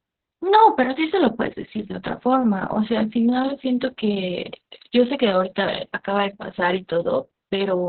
No, pero sí se lo puedes decir de otra forma. O sea, al final siento que yo sé que ahorita acaba de pasar y todo, pero